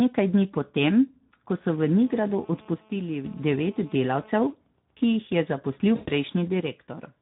nekaj dni potem, ko so v Nigradu odpustili devet delavcev, ki jih je zaposlil prejšnji direktor.